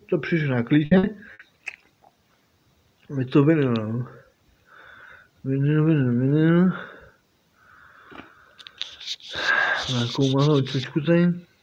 to přišel na klíče. My to vynil. No. Vynil, vynil, vynil. Na jakou malou čočku tady.